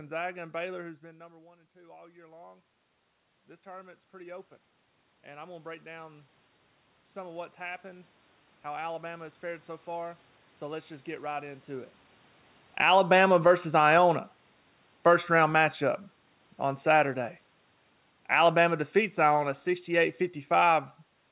Gonzaga and Baylor, who's been number one and two all year long. This tournament's pretty open. And I'm going to break down some of what's happened, how Alabama has fared so far. So let's just get right into it. Alabama versus Iona, first round matchup on Saturday. Alabama defeats Iona 68 55,